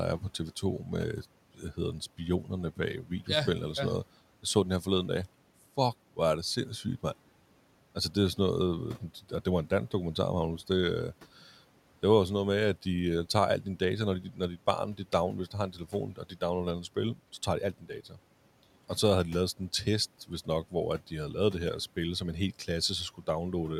der er på TV2 med hedder den, spionerne bag videospil ja, eller sådan ja. noget. Jeg så den her forleden dag. Fuck, hvor er det sindssygt, mand. Altså det er sådan noget, øh, det var en dansk dokumentar, Magnus, det, øh, det var sådan noget med, at de øh, tager alt din data, når, de, når dit barn, det down, hvis der har en telefon, og de downloader et spil, så tager de alt din data. Og så havde de lavet sådan en test, hvis nok, hvor at de havde lavet det her spil, som en helt klasse så skulle downloade det,